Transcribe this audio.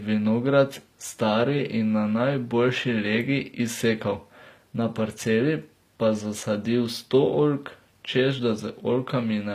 vinograd, stari in na najboljši legi, izsekal, na parceli pa zasadil sto oljk, češ da z oljkami ne